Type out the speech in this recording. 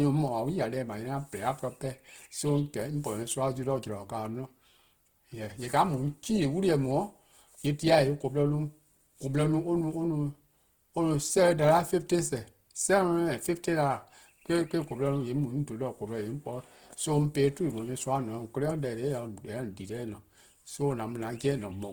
'on, 'mor or se-a tior deh 'ble :yee' 'an :porluh 'pehn-dih. So 'on po nyorsoa zio' 'de 'we-eh kind :dao' 'di. :yee' :ka 'on mu-a 'de 'on change-a 'wli-eh :dao', ti :dao' :yee' :koo-borlor no seven dollars fifty cents, sevev hundred and fifty dollars, :yee' 'on mu 'on dhen-a :koo:-borlor' :yee' 'on kpa-or. So 'on po-eh truh :mor nyorsoa :ne 'o :on 'klei' deh :dele' :eh 'ye-a :on :dhile: eh se :ne. So :mor